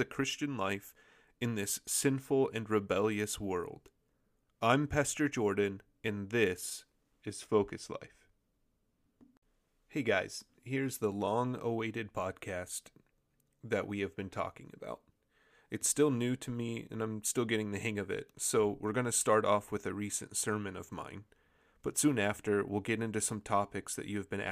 the Christian life in this sinful and rebellious world. I'm Pastor Jordan, and this is Focus Life. Hey guys, here's the long awaited podcast that we have been talking about. It's still new to me and I'm still getting the hang of it, so we're going to start off with a recent sermon of mine. But soon after, we'll get into some topics that you have been